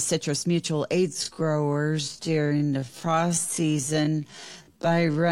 Citrus Mutual aids growers during the frost season by